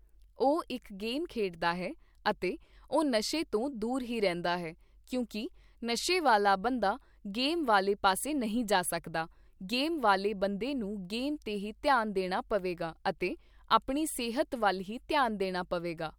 ਉਹ ਇੱਕ ਗੇਮ ਖੇਡਦਾ ਹੈ ਅਤੇ ਉਹ ਨਸ਼ੇ ਤੋਂ ਦੂਰ ਹੀ ਰਹਿੰਦਾ ਹੈ ਕਿਉਂਕਿ ਨਸ਼ੇ ਵਾਲ਼ਾ ਬੰਦਾ ਗੇਮ ਵਾਲ਼ੇ ਪਾਸੇ ਨਹੀਂ ਜਾ ਸਕਦਾ, ਗੇਮ ਵਾਲ਼ੇ ਬੰਦੇ ਨੂੰ ਗੇਮ 'ਤੇ ਹੀ ਧਿਆਨ ਦੇਣਾ ਪਵੇਗਾ ਅਤੇ ਆਪਣੀ ਸਿਹਤ ਵੱਲ ਹੀ ਧਿਆਨ ਦੇਣਾ ਪਵੇਗਾ